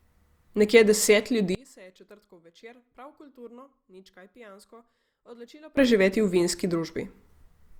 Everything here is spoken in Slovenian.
Nekje deset ljudi se je četrtkov večer, prav kulturno, nič kaj pijansko, odločilo preživeti v vinski družbi.